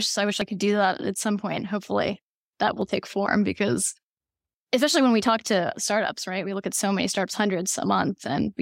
wish I wish I could do that at some point. Hopefully, that will take form because especially when we talk to startups, right? We look at so many startups, hundreds a month, and we